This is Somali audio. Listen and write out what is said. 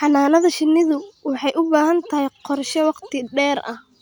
Xannaanada shinnidu waxay u baahan tahay qorshe wakhti dheer ah